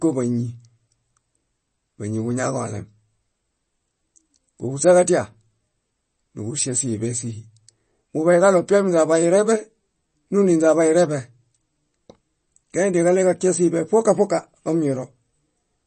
báñi, báñiġuñakolem. Kóhuśaġatia, nuġuŝesiḃe síhi. Muḃayuġaɭo piaḃinźe aḃayureḃe, noninźe aḃayureḃe. Kañadianiġaɭeġakia siḃe ṗoka ṗoka omiro,